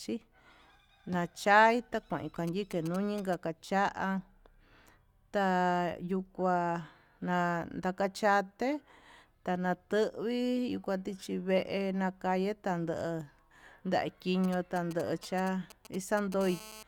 nachaí takuen kandike kacha ta yu kua na'a yakachaté tanakuvi kuachi chivená nakaye tandó ndaki ño'o tandochá ixandoi